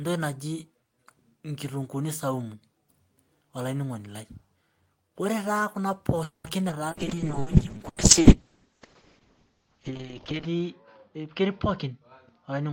kitunguu zaumu ore taa Kuna pookin netaa ketii enewueji nkwashen ketii pookin